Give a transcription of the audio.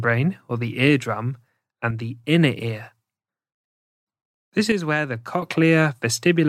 membrane, or the eardrum, and the inner ear this is where the cochlear, vestibular